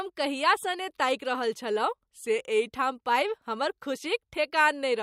हम कहियासँ ने ताकि रहल छलहुँ से एहिठाम पाबि हमर खुसीक ठेकान नहि